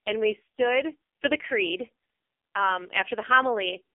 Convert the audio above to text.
and we stood for the creed um, after the homily,